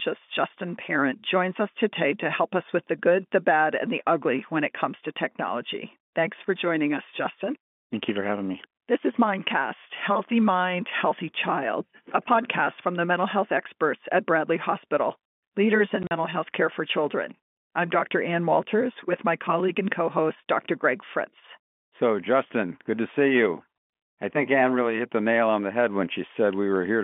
Justin Parent joins us today to help us with the good, the bad, and the ugly when it comes to technology. Thanks for joining us, Justin. Thank you for having me. This is Mindcast Healthy Mind, Healthy Child, a podcast from the mental health experts at Bradley Hospital, leaders in mental health care for children. I'm Dr. Ann Walters with my colleague and co host, Dr. Greg Fritz. So, Justin, good to see you. I think Anne really hit the nail on the head when she said we were here